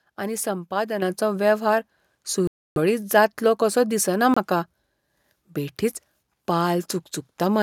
आनी संपादनाचो वेव्हार सुरळीत जातलो कसो दिसना म्हाका. बेठीच पाल चुकचुकता